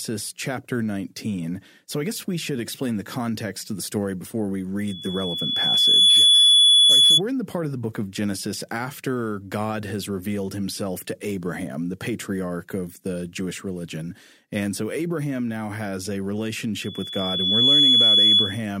chapter 19. So I guess we should explain the context of the story before we read the relevant passage. Yes. All right, so we're in the part of the book of Genesis after God has revealed himself to Abraham, the patriarch of the Jewish religion. And so Abraham now has a relationship with God, and we're learning about Abraham